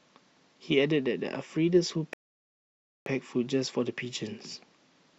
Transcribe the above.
he added that there are feeders who pack food just for the pigeons